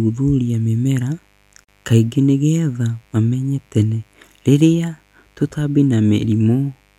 gũthuthuria mĩmera kaingĩ nĩgetha mamenye tene rĩrĩa tũtambi na mĩrimũ